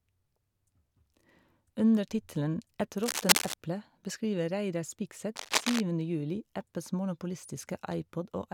Under tittelen «Et råttent eple» beskriver Reidar Spigseth 7. juli Apples monopolistiske iPod- og